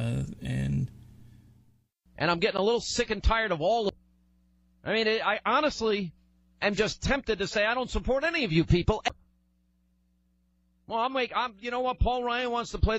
uh, and and I'm getting a little sick and tired of all I mean, I honestly am just tempted to say I don't support any of you people ever. Well, I'm like, I'm, you know what? Paul Ryan wants to play